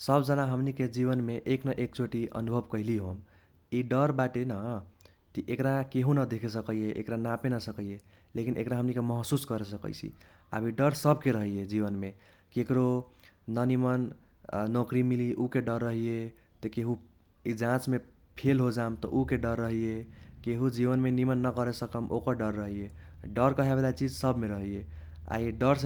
सब जाना हमनीके जीवनमे एक न एक चोटी अनुभव कैलिही होम । इ डर बाटे न त एक्रा केहु न देखेसकैये एक्रा नापे न सकैये लेकिन एक्रा हमनीके महसूस करे सकैसी । आब इ डर सबके रहैये जीवनमे, एक्रा न निमन नोक्रि मिली उके डर रहैये, त केहु इ जाचमे फेल होजाम त उके डर रहैये । केहु जीवनमे निमन न करेसकम ओकर डर रहैये । डर कहेवाला चिज सबमे रहैये । आ इ डरसे